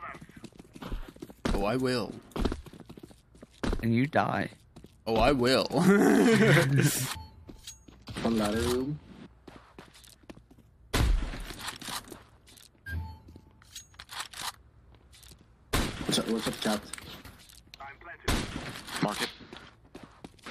that. Oh, I will. And you die. Oh, I will. One ladder room. What's up, what's up, chat? I'm Market.